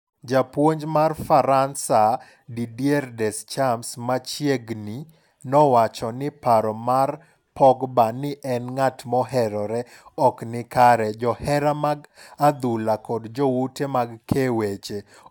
Japuonj mar Faransa Didier Deschamps machieg ni nowacho ni paro mar Pogba ni en ng'at moherore ok ni kare johera mag adhula kod joute mag kee weche